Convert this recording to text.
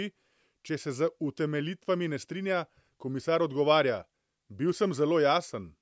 če se z utemeljitvami ne strinja, komisar odgovarja: "Bil sem zelo jasen.